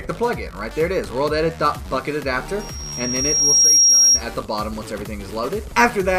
the plugin. Right there it is, WorldEdit.BukkitAdapter, adapter, and then it will say done at the bottom once everything is loaded. After